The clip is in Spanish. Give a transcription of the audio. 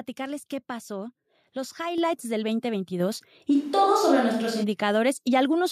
platicarles qué pasó, los highlights del 2022 y todo sobre nuestros indicadores y algunos